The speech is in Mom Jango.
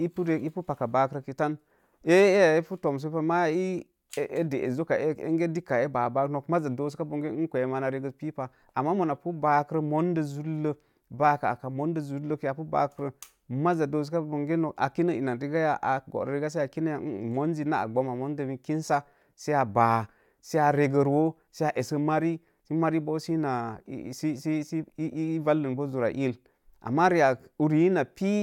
uri ipu paka baarə ji tan, aa aya apu tomsopah maa ee dees zoka ee, enge diƙka ee babaak, nok maza dosəka bonge n kwam mona regəs pipah, amma mona pu barə mondə zullo, baaka az a mondə zulluk ki a pu baavə, maza dosəka bonge baaka at a kinə riya, a goro riga sə a kinə ya n n, mon na ak. Mamma mondən mi kinsa, sə a baa sə a rego roo sə, a essə mari, sə mari boo náa sə sə na vallən boo zurra ill, ama riak uri na pii